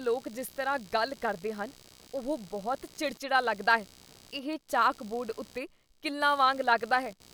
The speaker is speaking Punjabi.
ਲੋਕ ਜਿਸ ਤਰ੍ਹਾਂ ਗੱਲ ਕਰਦੇ ਹਨ ਉਹ ਬਹੁਤ ਚਿੜਚਿੜਾ ਲੱਗਦਾ ਹੈ, ਇਹ ਚਾਕ ਬੋਰਡ ਉੱਤੇ ਕਿੱਲਾਂ ਵਾਂਗ ਲੱਗਦਾ ਹੈ।